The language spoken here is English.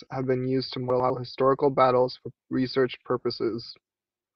have been used to model historical battles for research purposes.